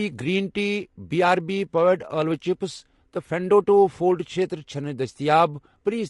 green tea, B R B popped ٲلوٕ chips تہٕ فٮ۪نٛڈو ٹوٗ فولڈ چھٔتٕر چھِنہٕ دٔستِیاب ، پلیز